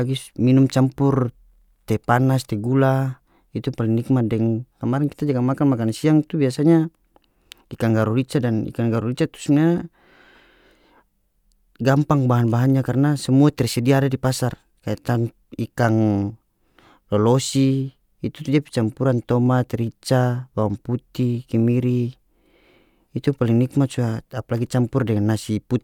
minum campur te panas te gula itu paling nikmat deng kemarin kita jaga makan makanan siang tu biasanya ikang garu rica dan ikan garu rica tu sebenarnya gampang bahan-bahannya karna semua tersedia ada di pasar kaya ikang lolosi itu tu dia pe campuran tomat rica bawang puti kemiri itu paling nikmat suda apalagi campur dengan nasi putih